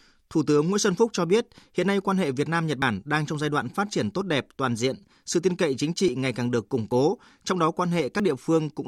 Thủ tướng Nguyễn Xuân Phúc cho biết, hiện nay quan hệ Việt Nam Nhật Bản đang trong giai đoạn phát triển tốt đẹp toàn diện, sự tin cậy chính trị ngày càng được củng cố, trong đó quan hệ các địa phương cũng